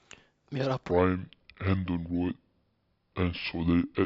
MeraPrime Hendon Road and Soleil at